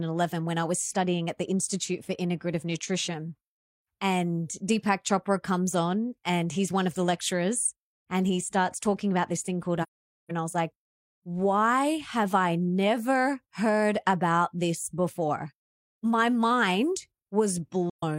when I was studying at the Institute for Integrative Nutrition, and Deepak Chopra comes on, and he's one of the lecturers, and he starts talking about this thing called and I was like. Why have I never heard about this before? My mind was blown.